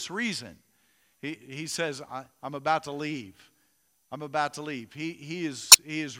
reason, he, he says, I'm about to leave. I'm about to leave. He, he, is, he is